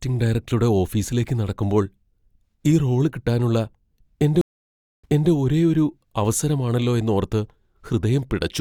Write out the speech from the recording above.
ഡയറക്ടറുടെ ഓഫീസിലേക്ക് നടക്കുമ്പോൾ, ഈ റോള് കിട്ടാനുള്ള എന്റെ ഒരേയൊരു അവസരമാണല്ലോ എന്നോർത്ത് ഹൃദയം പിടച്ചു.